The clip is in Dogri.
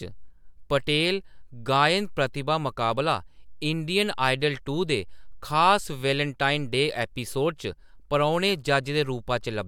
च, पटेल गायन प्रतिभा मकाबला इंडियन आइडल टू दे खास वेलेंटाइन-डे एपिसोड च परौह्‌‌‌ने जज्ज दे रूपा च